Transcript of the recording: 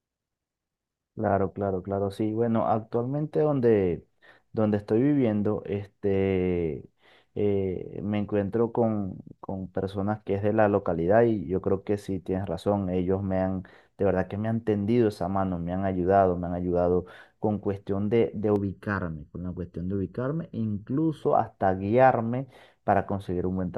Claro, claro, claro, sí. Bueno, actualmente donde, donde estoy viviendo, este, eh, me encuentro con, con personas que es de la localidad y yo creo que sí tienes razón. Ellos me han, de verdad que me han tendido esa mano, me han ayudado, me han ayudado con cuestión de, de ubicarme, con la cuestión de ubicarme, e incluso hasta guiarme para conseguir un buen